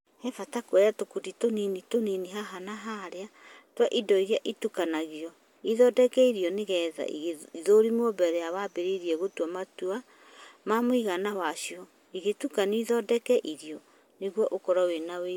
He bata kuoya tũkundi tũnini tũnini haha na harĩa twa indo iria itukanagio ithondeke irio nĩgetha ithũrimwo mbere ya wambĩrĩirie gũtua matua ma mũigana wacio igĩtukanio ithondeke irio, nĩguo ũkorwo na